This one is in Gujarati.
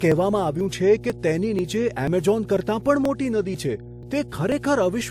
કહેવામાં આવ્યું છે કે તેની નીચે એમેઝોન કરતાં પણ મોટી નદી છે. તે ખરેખર